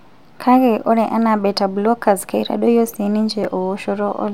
Kake, ore anaa beta blockers, keitadoyio sii ninche ewoshoto